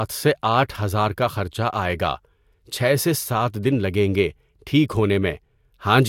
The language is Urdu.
سے آٹھ ہزار کا خرچہ آئے گا، چھ سے سات دِن لگیں گے ٹھیک ہونے میں، ہاں